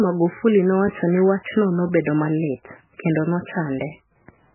Magufuli nowacho ni wachno "nobedo malit " kendo" nochande. "